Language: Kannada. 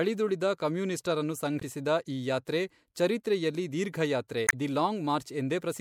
ಅಳಿದುಳಿದ ಕಮ್ಯೂನಿಸ್ಟರನ್ನು ಸಂಘಟಿಸಿದ ಈ ಯಾತ್ರೆ ಚರಿತ್ರೆಯಲ್ಲಿ ದೀರ್ಘಯಾತ್ರೆ ದಿ ಲಾಂಗ್ ಮಾರ್ಚ್ ಎಂದೇ